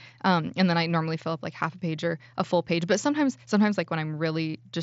um, and then I normally fill up like half a page or a full page but sometimes sometimes like when I'm really just